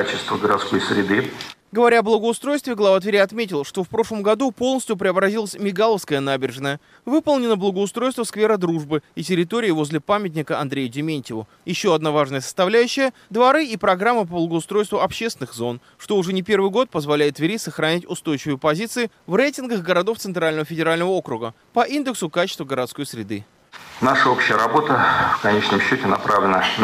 качества городской среды. Говоря о благоустройстве, глава Твери отметил, что в прошлом году полностью преобразилась Мигаловская набережная. Выполнено благоустройство сквера Дружбы и территории возле памятника Андрею Дементьеву. Еще одна важная составляющая – дворы и программа по благоустройству общественных зон, что уже не первый год позволяет Твери сохранять устойчивые позиции в рейтингах городов Центрального федерального округа по индексу качества городской среды. Наша общая работа в конечном счете направлена на